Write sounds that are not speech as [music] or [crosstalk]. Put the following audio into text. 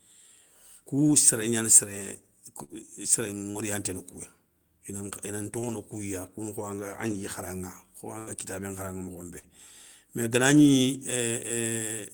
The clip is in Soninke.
Kou séré gnana séré séré ŋorienténé kouya, i nan toŋono kouya, kounakho angui kharaŋa, kho anga kitabé nkharaŋa mokho nbé. Mais ganagni [hesitation]